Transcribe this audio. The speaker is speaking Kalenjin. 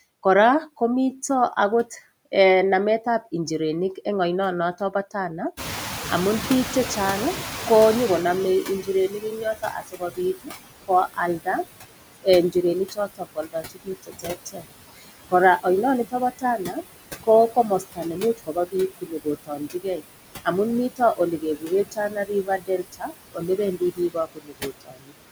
kora komito akot nametab njirenik eng' oinonoto bo Tana amun biik chechang' konyikonomei njirenik eng' yoto asikobit koalda njirenichoto koaldoji biik cheterter kora oinonoto bo Tana kokomosta nemuch koba biik konyikotonjigei amun mito ole kekurei Tana river delta ole bendi biko konyikotoni